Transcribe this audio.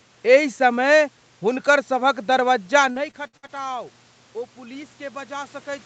एहि समय हुनकरसभक दरवज्जा नहि खटखटाउ। ओ पुलिसकेँ बजा सकैत